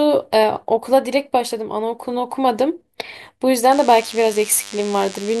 e, okula direkt başladım. Anaokulunu okumadım. Bu yüzden de belki biraz eksikliğim vardır,